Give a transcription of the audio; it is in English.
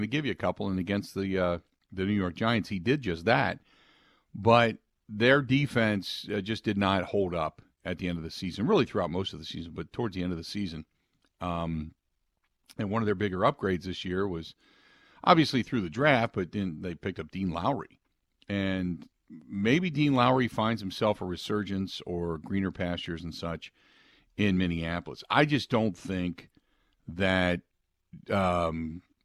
to give you a couple. And against the uh, the New York Giants, he did just that but their defense uh, just did not hold up at the end of the season, really throughout most of the season, but towards the end of the season. Um, and one of their bigger upgrades this year was obviously through the draft, but then they picked up Dean Lowry. And maybe Dean Lowry finds himself a resurgence or greener pastures and such in Minneapolis. I just don't think that, um,